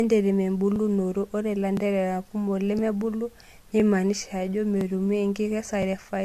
Entemet embulunoto:Ore lanterera kumok lemebulu neimanisha ajo metumi enkikesare efaida